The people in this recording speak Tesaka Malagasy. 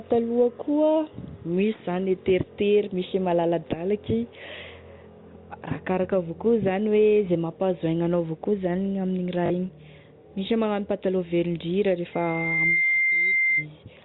pataloha koa, misy e teritery misy e malaladalaky, arakaraky avao koa zany hoe zany mampahazo aigny anao avao zany gn'aminigny raha igny, misy magnano pataloha velondrira rehefa amonzy fety,